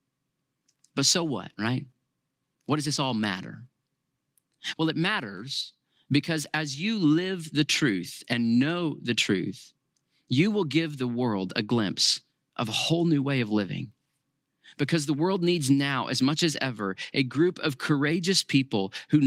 But so what, right? What does this all matter? Well, it matters because as you live the truth and know the truth, you will give the world a glimpse of a whole new way of living. Because the world needs now, as much as ever, a group of courageous people who